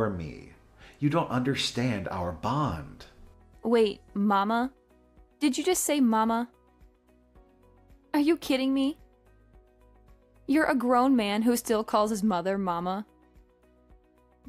me. You don't understand our bond. Wait, Mama? Did you just say Mama? Are you kidding me? You're a grown man who still calls his mother Mama.